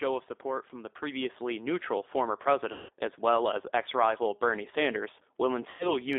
show of support from the previously neutral former president, as well as ex rival Bernie Sanders, will instill